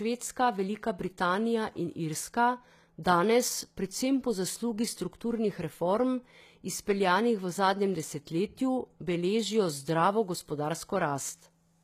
Švedska, Velika Britanija in Irska, danes, predvsem po zaslugi strukturnih reform, izpeljanih v zadnjem desetletju, beležijo zdravo gospodarsko rast.